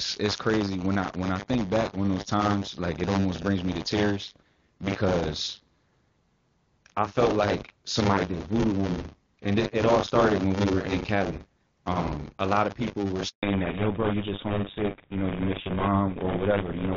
it's crazy when I when I think back on those times, like it almost brings me to tears because I felt like somebody did voodoo on me, and it, it all started when we were in Cali. Um, a lot of people were saying that, "Yo, bro, you're just homesick. You know, you miss your mom or whatever. You know,